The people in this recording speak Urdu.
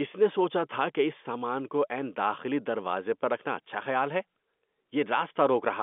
کس نے سوچا تھا کہ اس سامان کو عین داخلی دروازے پر رکھنا اچھا خیال ہے؟ یہ راستہ روک رہا